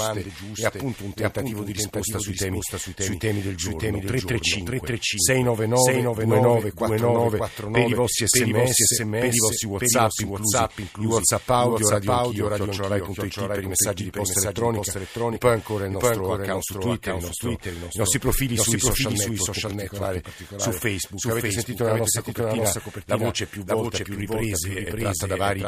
domande giuste e appunto un tentativo di risposta sui temi, sui temi del giorno. 335 699 2949 per i vostri sms, per i vostri WhatsApp, inclusi i WhatsApp audio, radio anch'io, chiocciolarai.it per i messaggi di posta elettronica e poi ancora il nostro account su Twitter, nostro, i nostri profili sui social network, in particolare su Facebook. Avete sentito nella nostra copertina la voce più volte, più riprese, eh,